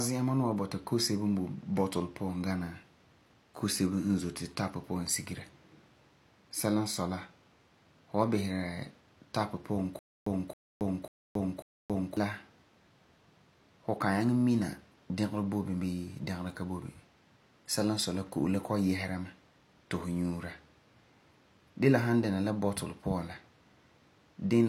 zi'an ma nuum wan bɔta kosebo n boi bottle puan gana kosebo n zotivtap puan sigera. Sɛla n sɔi la, fu san bisera tap puan la fu kan nyaŋɛ mina dɛgerɔ boi bini bii dɛgerɔ ka boi bini. Sɛla n sɔi la ko'om la kɔ'ɔm yɛsera mɛ ti fu nyuura. Dee la san dɛna la bottle puan la, den